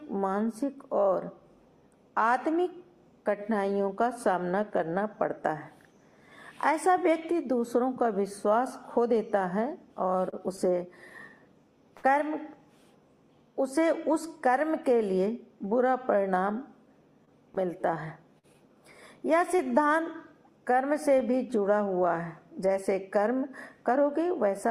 मानसिक और आत्मिक कठिनाइयों का सामना करना पड़ता है ऐसा व्यक्ति दूसरों का विश्वास खो देता है और उसे कर्म उसे उस कर्म के लिए बुरा परिणाम मिलता है यह सिद्धांत कर्म से भी जुड़ा हुआ है जैसे कर्म करोगे वैसा